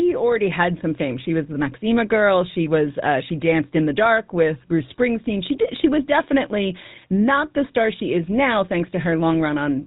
she already had some fame. She was the Noxzema girl. She was uh, she danced in the dark with Bruce Springsteen. She did. She was definitely not the star she is now, thanks to her long run on